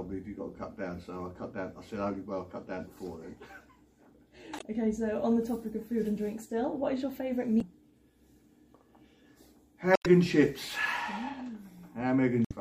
me you've got to cut down. So I cut down, I said, oh, well, i cut down to four then. Okay, so on the topic of food and drink still, what is your favourite Ham, egg and chips. Yeah. Ham, egg and